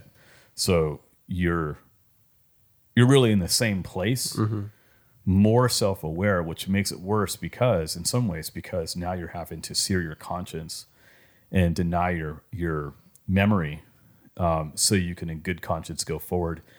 So you're you're really in the same place, mm-hmm more self aware, which makes it worse because, in some ways, because now you're having to sear your conscience and deny your your memory, um, so you can, in good conscience, go forward